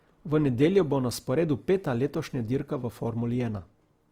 V nedeljo bo na sporedu peta letošnja dirka v formuli ena.